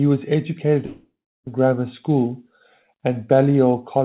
was educated Grammar School and Balliol